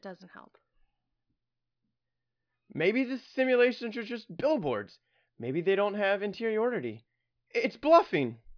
doesn't help. Maybe the simulations are just billboards. Maybe they don't have interiority. It's bluffing.